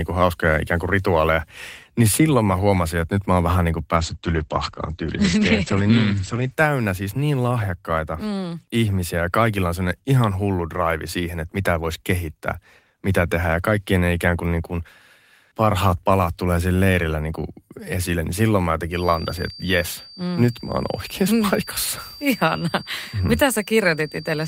niin kuin hauskoja ikään kuin rituaaleja. Niin silloin mä huomasin, että nyt mä oon vähän niin kuin päässyt tylypahkaan tyylisesti. se, oli niin, mm. se oli täynnä siis niin lahjakkaita mm. ihmisiä ja kaikilla on sellainen ihan hullu drive siihen, että mitä voisi kehittää, mitä tehdä. Ja kaikkien ne ikään kuin, niin kuin – parhaat palat tulee sen leirillä niin kuin esille, niin silloin mä jotenkin landasin, että jes, mm. nyt mä oon oikeassa mm. paikassa. Ihanaa. Mm. Mm-hmm. Mitä sä kirjoitit itselle siinä